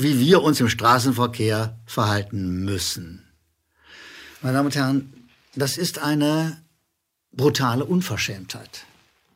wie wir uns im Straßenverkehr verhalten müssen. Meine Damen und Herren, das ist eine brutale Unverschämtheit,